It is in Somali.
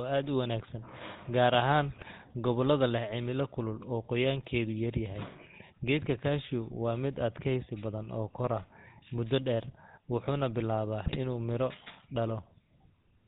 aad uwanagsan, gaar ahaan gobolada leh cimila kulul oo qoyaankeeda yar yahay, geedka gashu waa mid adkeesi badan oo kora muda deer, wuxuuna bilaaba inuu mira dalo